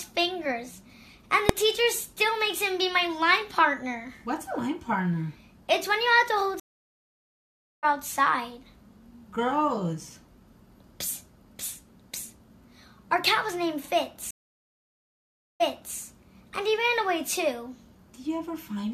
fingers. And the teacher still makes him be my line partner. What's a line partner? It's when you have to hold outside. Gross. Our cat was named Fitz. And he ran away too. Did you ever find